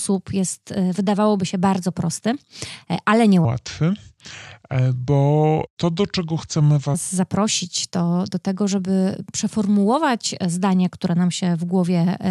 sposób jest, e, wydawałoby się, bardzo prosty, ale niełatwy, bo to, do czego chcemy Was zaprosić, to do tego, żeby przeformułować zdanie, które nam się w głowie